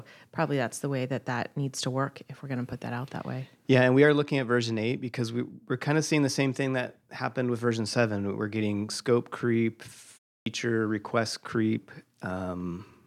probably that's the way that that needs to work if we're going to put that out that way. Yeah, and we are looking at version eight because we, we're kind of seeing the same thing that happened with version seven. We're getting scope creep, feature request creep. Um,